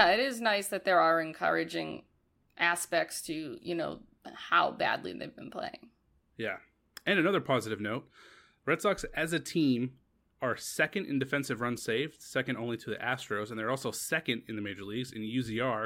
it is nice that there are encouraging aspects to, you know, how badly they've been playing. Yeah. And another positive note Red Sox as a team are second in defensive runs saved, second only to the Astros, and they're also second in the major leagues in UZR,